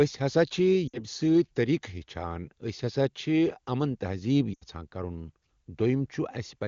أسۍ ہسا چھِ ییمہِ سۭتۍ طٔریٖق ہیٚچھان أسۍ ہسا چھِ امن تہزیب یژھان کرُن۔ دوٚیم چھُ اسہِ پزِ